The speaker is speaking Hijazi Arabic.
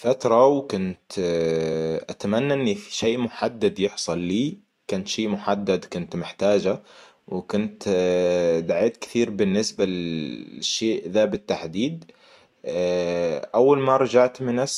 فترة وكنت أتمنى ان في شيء محدد يحصل له. كان شي محدد كنت محتاجة وكنت دعيت كثير بالنسبة للشيء ذا بالتحديد. أول ما رجعت من